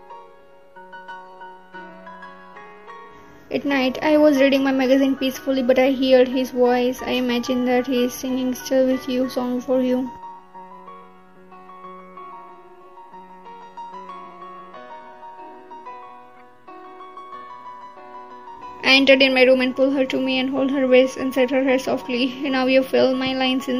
At night, I was reading my magazine peacefully, but I heard his voice. I imagine that he is singing Still With You song for you. I entered in my room and pulled her to me and hold her waist and said her hair softly. Now you fill my lines in